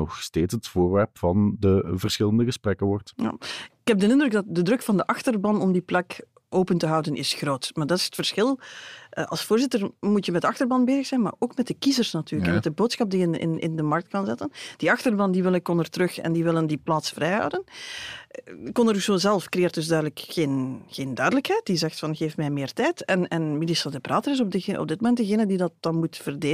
nog steeds het voorwerp van de verschillende gesprekken wordt. Ja. Ik heb de indruk dat de druk van de achterban om die plak open te houden is groot. Maar dat is het verschil. Eh, als voorzitter moet je met de achterban bezig zijn, maar ook met de kiezers natuurlijk. En met de boodschap die je in, in, de markt kan zetten. Die achterban die willen Conor terug en die willen die plaats vrijhouden. Eh, Conor zo zelf creëert dus duidelijk geen, geen duidelijkheid. Die zegt van geef mij meer tijd. En, en minister De Prater is op, de, op dit moment degene die dat dan moet verdedigen